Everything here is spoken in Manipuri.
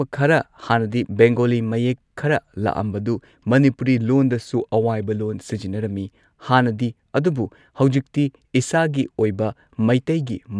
ꯈꯔ ꯍꯥꯟꯅꯗꯤ ꯕꯦꯡꯒꯣꯂꯤ ꯃꯌꯦꯛ ꯈꯔ ꯂꯥꯛꯑꯝꯕꯗꯨ ꯃꯅꯤꯄꯨꯔꯤ ꯂꯣꯟꯗꯁꯨ ꯑꯋꯥꯏꯕ ꯂꯣꯟ ꯁꯤꯖꯤꯟꯅꯔꯝꯃꯤ ꯍꯥꯟꯅꯗꯤ ꯑꯗꯨꯕꯨ ꯍꯧꯖꯤꯛꯇꯤ ꯏꯁꯥꯒꯤ ꯑꯣꯏꯕ ꯃꯩꯇꯩꯒꯤ